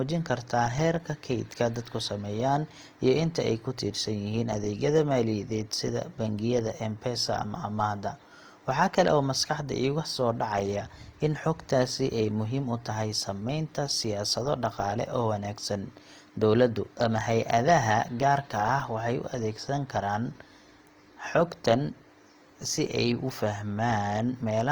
muujin kartaa heerka keydka dadku sameeyaan iyo inta ay ku tiirsan yihiin adeegyada maaliyadeed sida bangiyada, M-Pesa, ama amaahda. Waxaa kale oo maskaxda iiga soo dhacaya in xogtaasi ay muhiim u tahay sameynta siyaasado dhaqaale oo wanaagsan. Dawladdu ama hay’adaha gaarka ah waxay u adeegsan karaan xogtan si ay u fahmaan meelaha